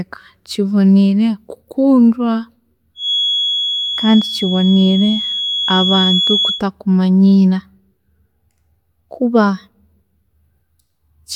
kiboniire kukundwa kandi kiboniire abantu kutakumanyiira kuba